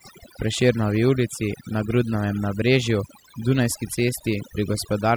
v Prešernovi ulici, na Grudnovem nabrežju, Dunajski cesti pri Gospodarskem